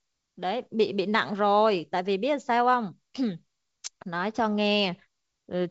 đấy bị bị nặng rồi tại vì biết sao không nói cho nghe ừ,